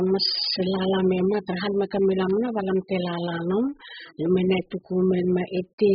mas lala meme traha lame kanmi lamina balam te lalanum. lame na tuku menma eight